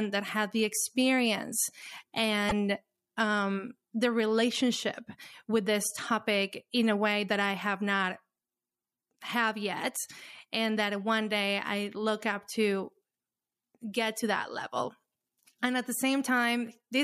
that had the experience and um, the relationship with this topic in a way that I have not have yet and that one day I look up to get to that level. And at the same time, this